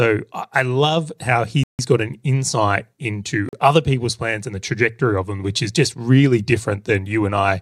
So I love how he's got an insight into other people's plans and the trajectory of them, which is just really different than you and I